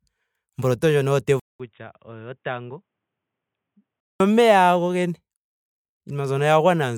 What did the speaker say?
Omboloto ndjono oyo te vulu kutya oyo yotango nomeya ashike gogene. inima mbyono oya gwana owala